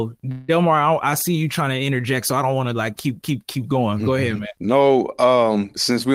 Delmar, I, I, see you trying to interject, so I don't want to like keep keep keep going. Go mm-hmm. ahead, man. No, um, since we're